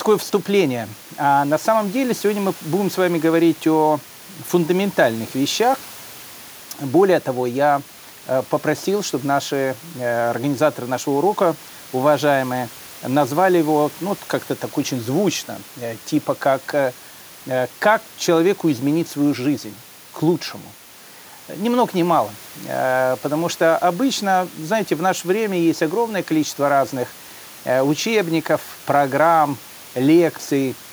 такое вступление. А на самом деле сегодня мы будем с вами говорить о фундаментальных вещах. Более того, я Э, попросил, чтобы наши э, организаторы нашего урока, уважаемые, назвали его, ну, как-то так очень звучно, э, типа как «Как человеку изменить свою жизнь к лучшему?» Ни много, ни мало. Потому что обычно, знаете, в наше время есть огромное количество разных учебников, программ, лекций,